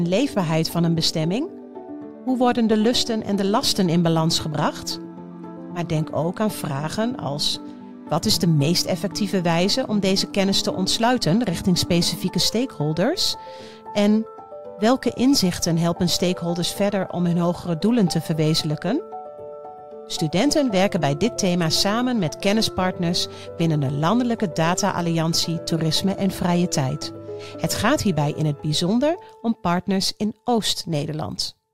leefbaarheid van een bestemming? Hoe worden de lusten en de lasten in balans gebracht? Maar denk ook aan vragen als wat is de meest effectieve wijze om deze kennis te ontsluiten richting specifieke stakeholders? En welke inzichten helpen stakeholders verder om hun hogere doelen te verwezenlijken? Studenten werken bij dit thema samen met kennispartners binnen de Landelijke Data Alliantie Toerisme en Vrije Tijd. Het gaat hierbij in het bijzonder om partners in Oost-Nederland.